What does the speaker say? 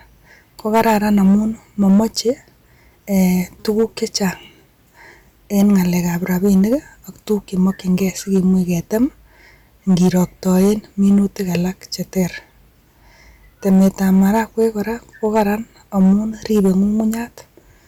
ko kararan amun momoche tuguk chechang en ngalekab rabinik. Ak tuguuk chekimokyingei sikimuch ketem ingoroktoen minuutik alak cheter. Temetab maragwek kora ko kararan amun ribe ngungunyat